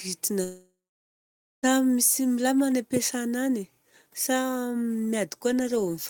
sa misy tsy milamina any ampiasana any, sa miady koa anareo